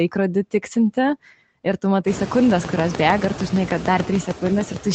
laikrodį tiksinti ir tu matai sekundės, kurios bėga ir tu žinai, kad dar trys sekundės ir tu išeini